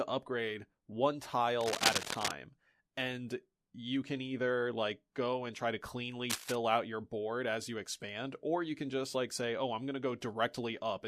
to upgrade one tile at a time. And you can either like go and try to cleanly fill out your board as you expand, or you can just like say, oh, I'm going to go directly up and